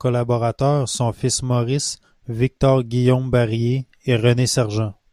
collaborateurs son fils Maurice, Victor-Guillaume Bariller et René Sergent.